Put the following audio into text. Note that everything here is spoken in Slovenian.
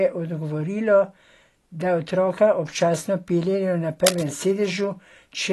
odgovorilo, da otroka občasno peljejo na prvem sedežu, če